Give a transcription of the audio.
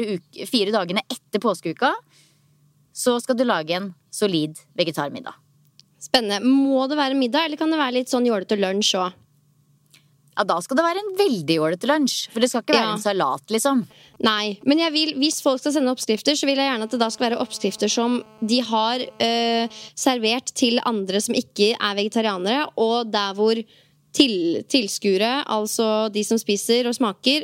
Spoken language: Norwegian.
uke, fire dagene etter påskeuka, så skal du lage en solid vegetarmiddag. Spennende. Må det være middag, eller kan det være litt sånn jålete lunsj òg? ja, da skal det være en veldig jålete lunsj. For det skal ikke være ja. en salat, liksom. Nei, men vil, hvis folk skal sende oppskrifter, så vil jeg gjerne at det da skal være oppskrifter som de har øh, servert til andre som ikke er vegetarianere, og der hvor til, tilskuere, altså de som spiser og smaker,